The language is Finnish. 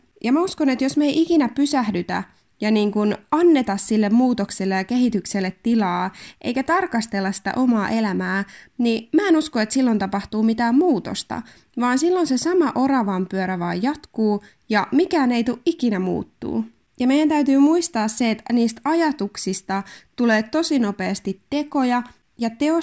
Ja mä uskon, että jos me ei ikinä pysähdytä ja niin kuin anneta sille muutokselle ja kehitykselle tilaa, eikä tarkastella sitä omaa elämää, niin mä en usko, että silloin tapahtuu mitään muutosta, vaan silloin se sama oravan pyörä vaan jatkuu ja mikään ei tule ikinä muuttuu. Ja meidän täytyy muistaa se, että niistä ajatuksista tulee tosi nopeasti tekoja ja teosta